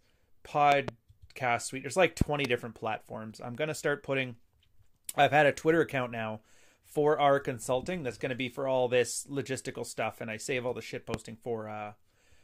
Podcast Suite. There's like 20 different platforms. I'm gonna start putting. I've had a Twitter account now for our consulting. That's gonna be for all this logistical stuff, and I save all the shit posting for uh,